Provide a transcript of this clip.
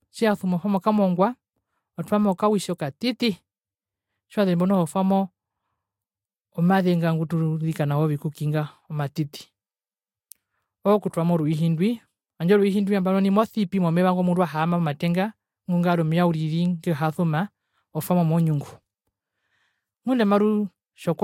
tjiyasuma otwamo okamongwa otwamo okautji okatiti tjazumba noho otwamo omaze nga ngutuzika nawo nawo ovikuki nga omatiti ookutwamo oruihi ndwi, tjandje oruihi ndwi nambano nai mosipi momeva nga murwahaama ingomatenga, ngari omeva uriri ngehasuma otwamo monjungu. Ngunda amarutjokotja